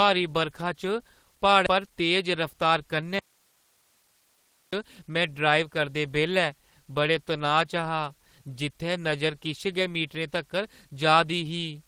भारी बरखा च प्हाड़ै पर तेज रफ्तार कन्नै च में ड्राइव करदे बेल्लै बड़े तनाऽ च हा जित्थै नजर किश गै मीटरें तक्कर जा दी ही।